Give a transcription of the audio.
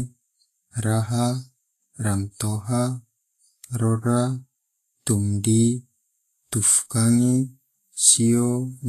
raha, ramtoha, rora, tomdi, tufkange, sio,